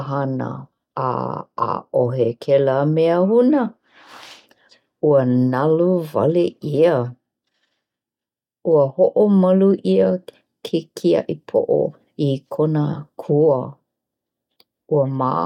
hana a aʻohe kēlā mea hūnā. Ua nalowale ia! Ua hoʻomalu ʻia ke kiaʻʻipoʻo e kona Akua! Ua